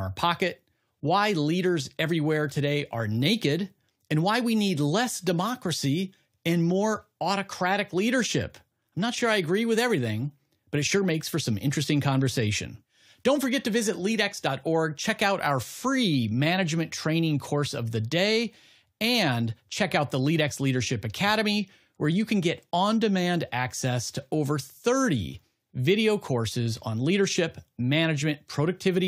our pocket, why leaders everywhere today are naked, and why we need less democracy and more autocratic leadership. I'm not sure I agree with everything, but it sure makes for some interesting conversation. Don't forget to visit leadx.org, check out our free management training course of the day, and check out the LeadX Leadership Academy, where you can get on demand access to over 30 video courses on leadership, management, productivity,